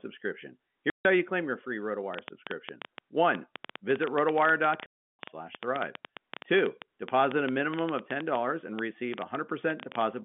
subscription. Here's how you claim your free RotoWire subscription one, visit rotowire.com slash thrive. Two, deposit a minimum of $10 and receive a 100% deposit